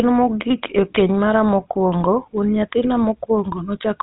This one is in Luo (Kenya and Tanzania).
no mogik e keny mara mokwongo, wuon nyathina mokwongo nenochako